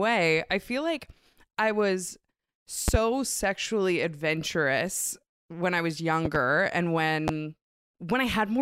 way, I feel like I was so sexually adventurous when I was younger and when when I had more